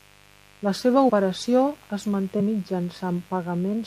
La seva operació es manté mitjançant pagaments